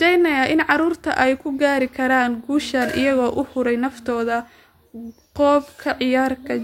rajeyneynaa in carruurtan ay ku gaari karaan guushan iyagoo u huray naftooda; qoob ka ciyaarka iyo